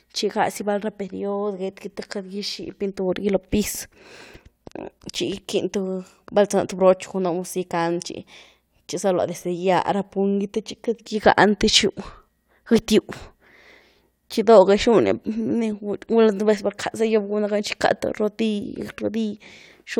txi gáa zy val ra period gét gy te queity gyxý pintur gy lo piz, txi gykiny th, val za ná th broch guná gus gycany txi, txi zalwa desde gýa, rá pund gy te txi queity gygány tëx-gyú, gëquy-gyú txi doo ga gyxunya ni, gulá nu’ vez val rkaza gyób guna gán txiká th rodill- rodill